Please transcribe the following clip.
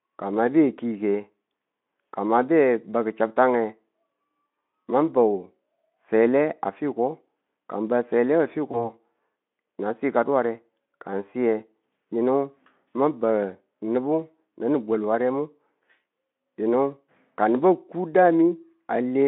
ka mabe kke ka ma be bakku chabtu ge ma bwa cele a fiko ka ng ba sele we fiko na sikadu ware ka ng si yin u ma ba nubu mai̱ bwalu ware ye yinu ka nubu a ku dami a le